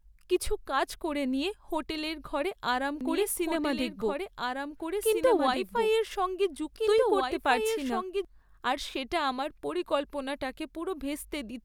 কিছু কাজ করে নিয়ে হোটেলের ঘরে আরাম করে সিনেমা দেখব, কিন্তু ওয়াইফাইয়ের সঙ্গে যুক্তই করতে পারছি না আর সেটা আমার পরিকল্পনাটাকে পুরো ভেস্তে